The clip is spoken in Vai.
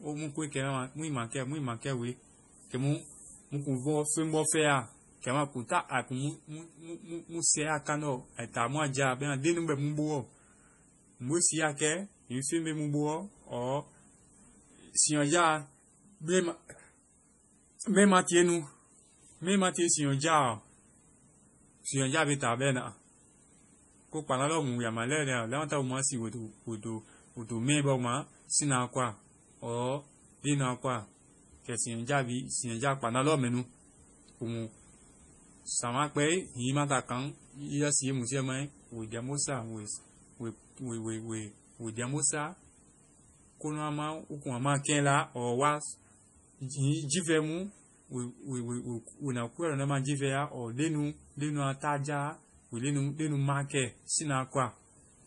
Mu koe kɛ ma. Mui ma kɛ, mui ma kɛ we. Kɛmu mu kuŋ bɔ-feŋbɔ fɛya kɛmu a kuŋ ta a bi-mu, mu, mu sɛya kaŋndɔ. Ai ta mua jaa. Bɛma leŋnu bɛ mu boɔ. Mu be siia kɛ hiŋi feŋ be mu boɔ ɔɔ siinyɔjáa, mɛi ma-mɛi ma tiie nu, mɛi ma tiie siinyɔjáaɔ, siinyɔjáa be táa bɛna. Ko kpanda lɔɔ mu. Mui ya ma lɛolɛi ya. lamataŋ wo ma sii woe to mɛi bɔ ma siina a koa, ɔɔ leŋnu a koa, kɛ siinyɔjáa be, siinyɔjáa kpandá lɔɔ mɛ nu. Komu, samaa kpɛi, hiŋi i ma táa kaŋ, ya siie musiiɛ mai, woi liamo sa. Woi woi liamo sa, konu a ma, wo kuŋ a maa keŋla, ɔɔ wa-hiŋi jiifɛ mu, woi, woi, woi na kuɛ lɔŋndɔ́ ma jiifɛa ɔɔ leŋnu. Leŋnua táajáa. Woi leŋnu maakɛ siina a koa.